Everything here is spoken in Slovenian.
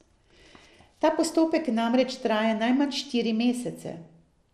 Ta postopek namreč traja najmanj štiri mesece.